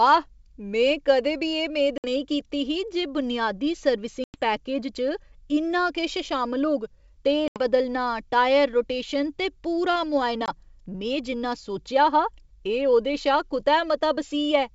वाह्, में कदें बी एह् मेद नेईं कीती ही जे बुनियादी सर्विसिंग पैकेज च इन्ना किश शामल होग, तेल बदलना, टायर रोटेशन ते पूरा मुआयना। में जिन्ना सोचेआ हा, एह् ओह्दे शा कुतै मता बसीह् ऐ!